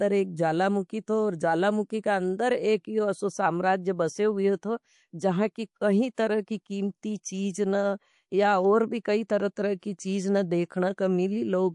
एक ज्वाला मुखी थो ज्वाला मुखी का अंदर